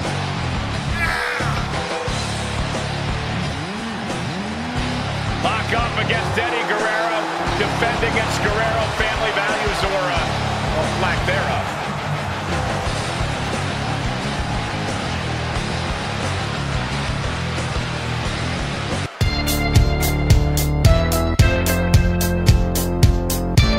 up against Eddie Guerrero, defending against Guerrero family values or uh, lack thereof.